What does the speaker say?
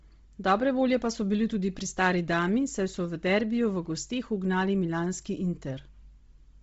Dobre volje pa so bili tudi pri stari dami, saj so v derbiju v gosteh ugnali milanski Inter.